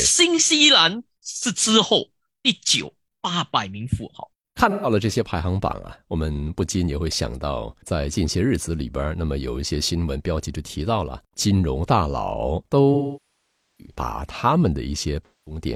新西兰是之后第九，八百名富豪。看了这些排行榜啊，我们不禁也会想到，在近些日子里边，那么有一些新闻标题就提到了金融大佬都把他们的一些办点